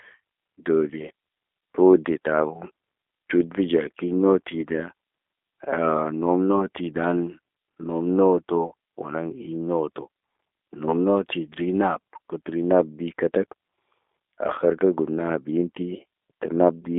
doobiɲe, too de tabo. Cuud bi ɟaakiɲ noo tida. Aa nonoŋg ti daan, nonootot, wo naŋg i nooto. Nonooti dərinaab, kətəri naab bi katak. Akhar kə got naa biyin ti, tə nab